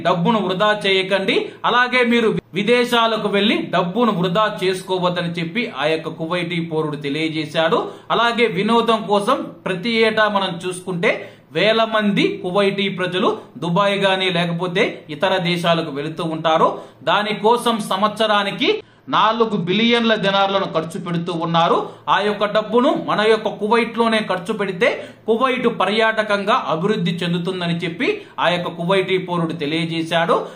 డబ్బును వృధా చేయకండి అలాగే మీరు విదేశాలకు వెళ్లి డబ్బును వృధా చేసుకోవద్దని చెప్పి ఆ యొక్క కువైటీ పౌరుడు తెలియజేశాడు అలాగే వినోదం కోసం ప్రతి ఏటా మనం చూసుకుంటే వేల మంది కువైటీ ప్రజలు దుబాయ్ గాని లేకపోతే ఇతర దేశాలకు వెళుతూ ఉంటారు దానికోసం సంవత్సరానికి నాలుగు బిలియన్ల దినార్లను ఖర్చు పెడుతూ ఉన్నారు ఆ యొక్క డబ్బును మన యొక్క కువైట్లోనే ఖర్చు పెడితే కువైట్ పర్యాటకంగా అభివృద్ధి చెందుతుందని చెప్పి ఆ యొక్క కువైటీ పౌరుడు తెలియజేశాడు